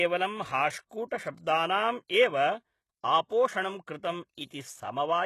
केवलं हाश्कूटशब्दानाम् एव आपोषणं कृतम् इति समवायः